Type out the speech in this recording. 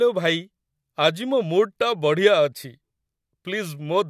ଭାଇ । ଆଜି ମୋ' ମୁଡ୍‌ଟା ବଢ଼ିଆ ଅଛି । ପ୍ଲିଜ୍ ମୋ'